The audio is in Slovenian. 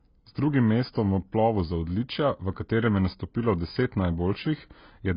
Z drugim mestom v plovu za odličja, v katerem je nastopilo deset najboljših, je